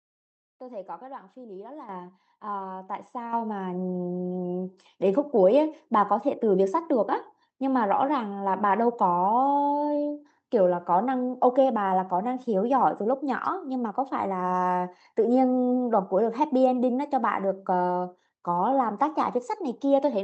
tôi thấy có cái đoạn phi lý đó là à, tại sao mà ừm, đến khúc cuối ấy, bà có thể từ việc sắt được á nhưng mà rõ ràng là bà đâu có kiểu là có năng ok bà là có năng khiếu giỏi từ lúc nhỏ nhưng mà có phải là tự nhiên đoạn cuối được happy ending nó cho bà được ờ, có làm tác giả viết sách này kia tôi thấy